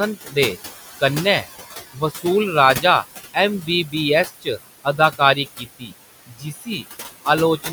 दे कन्नै Vasool Raja M. B. B. S. च अदाकारी कीती, जिसी